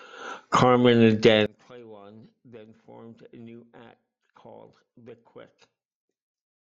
Carmen and Dann Klawon then formed a new act called The Quick.